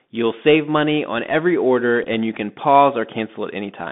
You'll save money on every order and you can pause or cancel at any time.